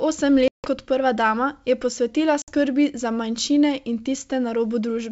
osem let kot prva dama je posvetila skrbi za manjšine in tiste na robu družbe.